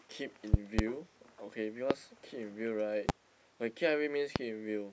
keep in view okay because keep in view right like K_I_V means keep in view